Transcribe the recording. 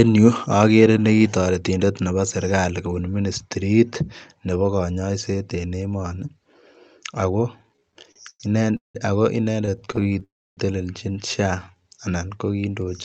En Yuu agere nekitaretindeet nebo serikali kobuun ministriit nebo kanyaiseet en emanii ago inendet ko kiteleljiin []SHA[]anan ko kindochiin